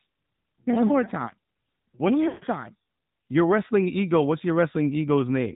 one more time. What's your time? Your wrestling ego. What's your wrestling ego's name?